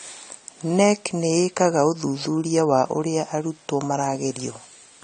KNEC nĩĩkaga ũthuthuria wa ũrĩa arutwo maragerio